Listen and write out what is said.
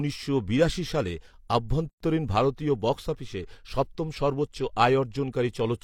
উনিশশো বিরাশি সালে অভ্যান্তরীন ভারতীয় বক্স অফিসে সপ্তম সর্বোচ্চ আয়অর্জনকারী চলচ্চিত্র